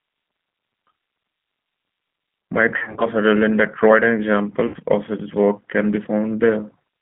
Dmytrenko settled in Detroit and examples of his work can be found there.